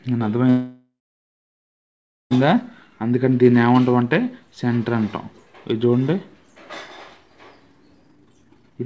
నేను అర్థమైందా అందుకని దీన్ని ఏమంటాం అంటే సెంటర్ అంటాం ఇది చూడండి